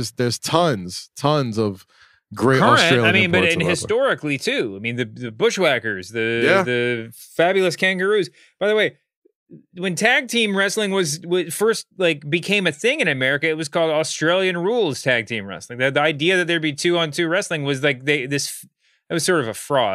there's tons, tons of great Current, Australian I mean, but and historically too. I mean, the, the Bushwhackers, the yeah. the fabulous Kangaroos. By the way, when tag team wrestling was, was, first like became a thing in America, it was called Australian Rules Tag Team Wrestling. The, the idea that there'd be two on two wrestling was like they this that was sort of a fraud,